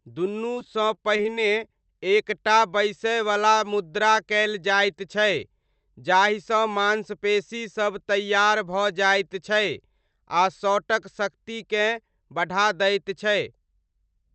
दुनूसँ पहिने एक टा बैसयवला मुद्रा कयल जाइत छै जाहिसँ माँसपेशीसब तैयार भऽ जाइत छै आ शॉटक शक्तिकेँ बढ़ा दैत छै।